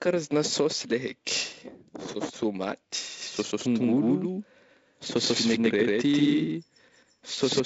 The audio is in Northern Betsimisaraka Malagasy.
karazagna saosy le haiky saosy sômaty, saosy tongolo, saosy vinegrety, saosy